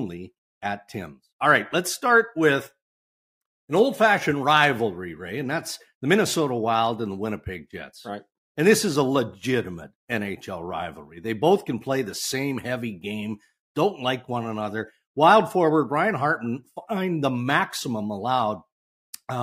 only at Tim's. All right, let's start with an old fashioned rivalry, Ray, and that's the Minnesota Wild and the Winnipeg Jets. Right. And this is a legitimate NHL rivalry. They both can play the same heavy game, don't like one another. Wild forward Ryan Hartman fined the maximum allowed uh,